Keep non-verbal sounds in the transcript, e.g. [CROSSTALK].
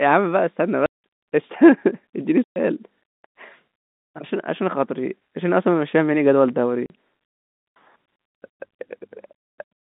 يا عم بقى استنى بس استنى [LAUGHS] اديني سؤال عشان عشان خاطري عشان اصلا مش فاهم يعني إيه جدول دوري